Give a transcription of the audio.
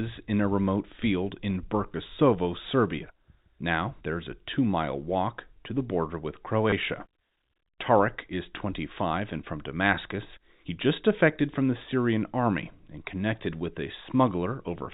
in a remote field in Berkasovo, Serbia. Now there's a two mile walk to the border with Croatia. Tarek is 25 and from Damascus. He just defected from the Syrian army and connected with a smuggler over